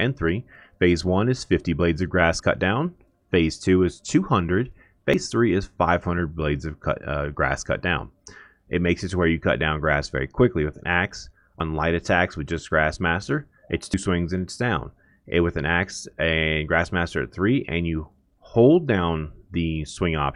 and three. Phase 1 is 50 blades of grass cut down. Phase 2 is 200. Phase 3 is 500 blades of cut, uh, grass cut down. It makes it to where you cut down grass very quickly with an axe. On light attacks with just Grassmaster, it's two swings and it's down. Eh, with an axe and Grassmaster at 3, and you hold down the swing